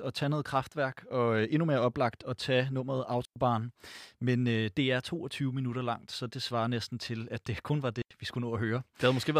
at tage noget Kraftværk, og øh, endnu mere oplagt at tage nummeret Autobahn. Men øh, det er 22 minutter langt, så det svarer næsten til, at det kun var det, vi skulle nå at høre. Det havde måske været